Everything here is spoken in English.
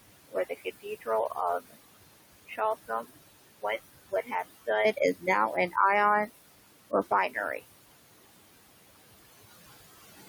Where the Cathedral of Chalesm once would have stood is now an ion refinery.